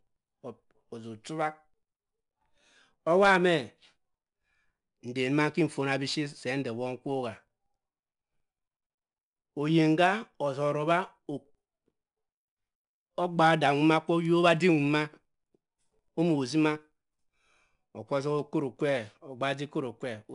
ozo ochuwa. owowa me ndn nnuma nki phona biphir se nda ewon kwoha, oyin ga osor ruwa ogbaada nwuma kwa oyobba dim nguma omo sima okwor osoha okoro kwe ogbaaji koro kwe